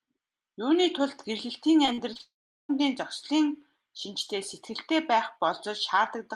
Юуны тулд гэрлэлтийн амьдрал хоорондын зохицлын шинжтэй сэтгэлтэй байх болзол шаардагдах